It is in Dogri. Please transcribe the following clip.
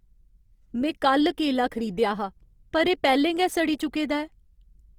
में कल्ल केला खरीदेआ हा पर एह् पैह्लें गै सड़ी चुके दा ऐ।